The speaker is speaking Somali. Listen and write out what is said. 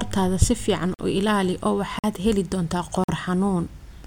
Qoortaada si fiican u ilaali oo waxaad heli doontaa qoor xanuun.